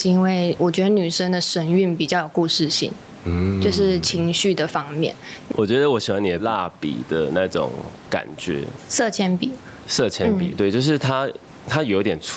是因为我觉得女生的神韵比较有故事性，嗯，就是情绪的方面。我觉得我喜欢你的蜡笔的那种感觉，色铅笔，色铅笔，对，就是它。它有点粗